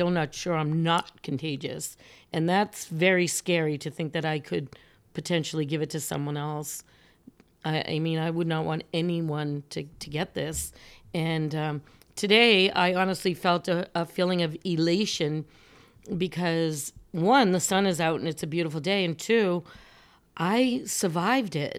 not sure I'm not contagious. And that's very scary to think that I could potentially give it to someone else. I, I mean, I would not want anyone to, to get this. And, um, today I honestly felt a, a feeling of elation because one, the sun is out and it's a beautiful day, and two, I survived it.